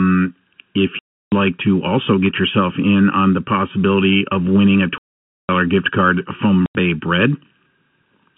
if like to also get yourself in on the possibility of winning a $25 gift card from Bay Bread,